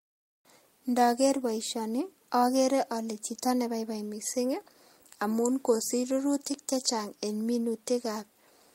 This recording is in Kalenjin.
Ndoker boisioni okere ole chito nebaibai missing' amun kosich rurutik chechang' en minutikab